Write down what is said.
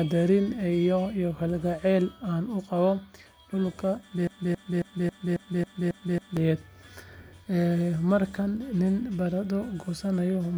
qadarin iyo kalgacayl aan u qabo dhulka, Soomaaliyeed. Markaa, nin barandho goosanaya ma